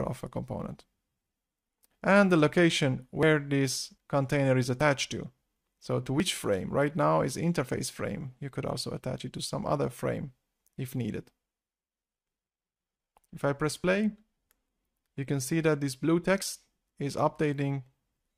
of a component. And the location where this container is attached to. So to which frame? Right now is interface frame. You could also attach it to some other frame if needed. If I press play, you can see that this blue text is updating